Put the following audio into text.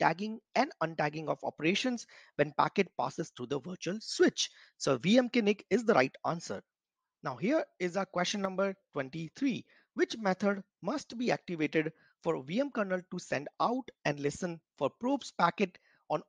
tagging and untagging of operations when packet passes through the virtual switch. So VMKNIC is the right answer. Now here is our question number 23. Which method must be activated for VM kernel to send out and listen for probes packet on